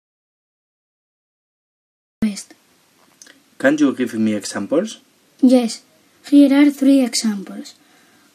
rest. Can you give me examples? Yes. Here are three examples.